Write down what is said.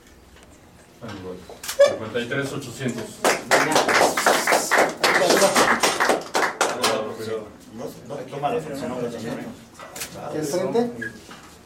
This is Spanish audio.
igual. 53800.